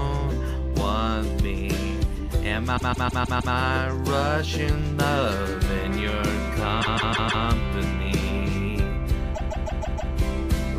don't want me. Am I rushing love in your company?